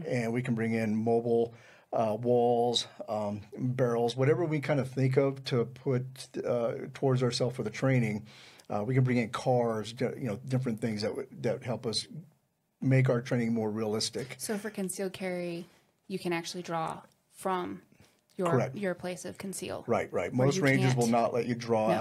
and we can bring in mobile uh, walls, um, barrels, whatever we kind of think of to put uh, towards ourselves for the training. Uh, we can bring in cars, you know, different things that w- that help us make our training more realistic. So for concealed carry, you can actually draw from your Correct. your place of conceal. Right, right. Most rangers can't. will not let you draw no. out